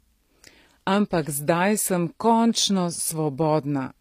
Ampak zdaj sem končno svobodna.